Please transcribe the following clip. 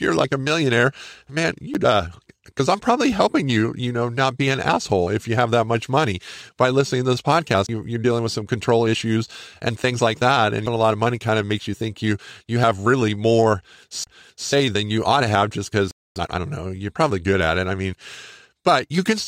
you're like a millionaire, man, you, could, uh, because I'm probably helping you, you know, not be an asshole if you have that much money by listening to this podcast, you, you're dealing with some control issues and things like that. And, a lot of money kind of makes you think you, you have really more say than you ought to have just because I, I don't know, you're probably good at it. I mean, but you can